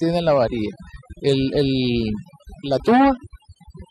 tiene la varilla. El, el, la tuba,